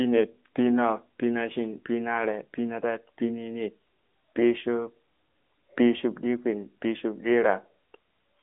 ned, pi nob, pi nashin, pi nare, pi natad, pi ninit, pi shub, pi shubɗi kwin, pi shubɗi rab.